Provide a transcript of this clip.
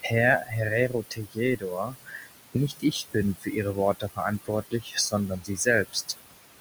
Herr Herrero-Tejedor, nicht ich bin für Ihre Worte verantwortlich, sondern Sie selbst.